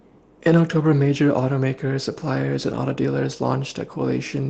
in October major Automakers suppliers Auto dealers launched the coalition